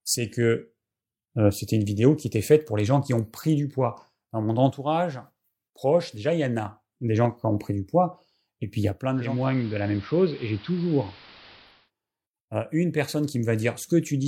c'est que euh, c'était une vidéo qui était faite pour les gens qui ont pris du poids. Dans mon entourage proche, déjà il y en a des gens qui ont pris du poids, et puis il y a plein de gens qui témoignent de la même chose, et j'ai toujours euh, une personne qui me va dire ce que tu dis